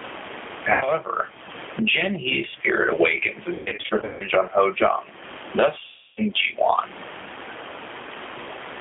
However, Jin-hee's spirit awakens and takes revenge on Ho-jung, thus saving Ji-won.